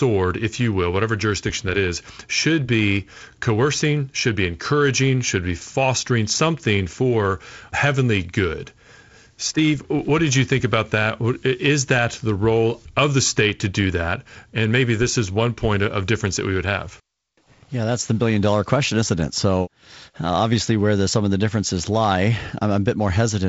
sword, if you will, whatever jurisdiction that is, should be coercing, should be encouraging, should be fostering something for heavenly good. Steve, what did you think about that? Is that the role of the state to do that? And maybe this is one point of difference that we would have. Yeah, that's the billion dollar question, isn't it? So, uh, obviously, where the, some of the differences lie, I'm, I'm a bit more hesitant